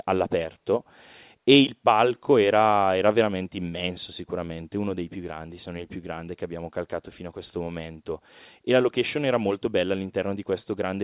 all'aperto e il palco era, era, veramente immenso sicuramente, uno dei più grandi, se non il più grande che abbiamo calcato fino a questo momento. E la location era molto bella all'interno di questo grande